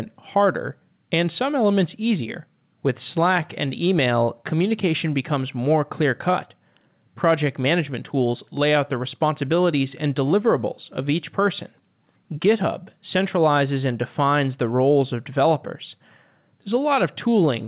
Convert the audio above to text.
harder and some elements easier. With Slack and email, communication becomes more clear cut. Project management tools lay out the responsibilities and deliverables of each person. GitHub centralizes and defines the roles of developers. There's a lot of tooling